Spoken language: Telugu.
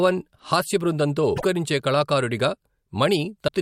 హాస్య బృందంతో అనుకరించే కళాకారుడిగా మణి వృత్తిని